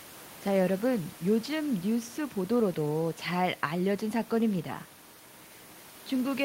자, 여러분, 요즘 뉴스 보도로도 잘 알려진 사건입니다. 중국의